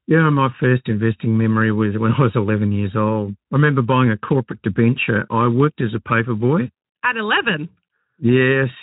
Yeah, my first investing memory was when I was 11 years old. I remember buying a corporate debenture. I worked as a paperboy. At 11? Yeah, six